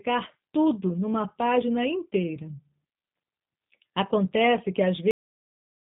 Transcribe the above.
explicar tudo numa página inteira. Acontece que às vezes feliz,